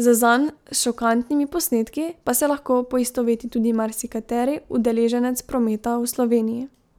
Z zanj šokantnimi posnetki pa se lahko poistoveti tudi marsikateri udeleženec prometa v Sloveniji.